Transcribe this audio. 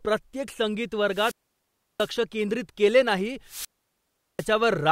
प्रत्येक संगीत वर्गात केंद्रित केले नाही त्याच्यावर राग